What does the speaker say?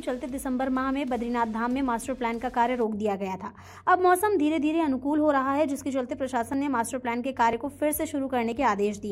चलते दिसंबर माह में बद्रीनाथ धाम में मास्टर प्लान का कार्य रोक दिया गया था अब मौसम धीरे धीरे अनुकूल हो रहा है जिसके चलते प्रशासन ने मास्टर प्लान के कार्य को फिर से शुरू करने के आदेश दिए